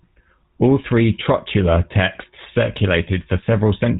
All three "Trotula" texts circulated for several